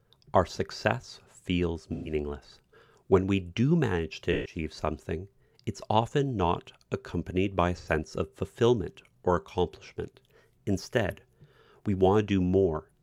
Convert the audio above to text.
Our success feels meaningless. When we do manage to achieve something, it's often not accompanied by a sense of fulfillment or accomplishment. Instead, we want to do more,